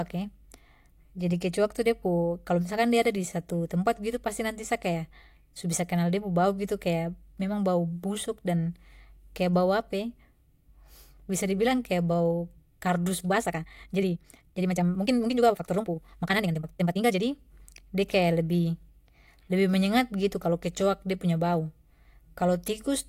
e. Jadi kecoak tu de pu, kalo misalkan dia ada di satu tempat begitu pasti nanti sa kaya su bisa kenal de pu bau gitu, kaya memang bau busuk dan kaya bau apa e, bisa dibilang kayak bau kardus basa ka. Jadi- jadi macam, mungkin- mungkin juga faktor dong pu makanan dengan tempat- tempat tinggal jadi de kaya lebih- lebih menyengat begitu kalo kecoak de punya bau. Kalo tikus